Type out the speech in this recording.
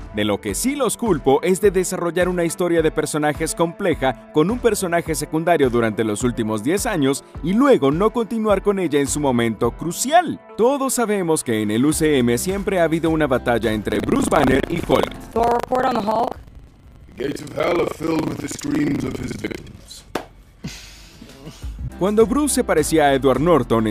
de lo que sí los culpo es de desarrollar una historia de personajes compleja con un personaje secundario durante los últimos 10 años y luego no continuar con ella en su momento crucial. Todos sabemos que en el UCM siempre ha habido una batalla entre Bruce Banner y Hulk. Hulk. gates cuando Bruce se parecía a Edward Norton,